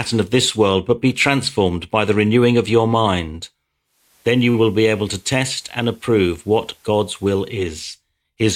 pattern of this world, but be transformed by the renewing of your mind. Then you will be able to test and approve what God's will is, his